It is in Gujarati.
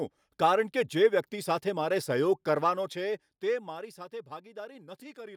કારણ કે જે વ્યક્તિ સાથે મારે સહયોગ કરવાનો છે, તે મારી સાથે ભાગીદારી નથી કરી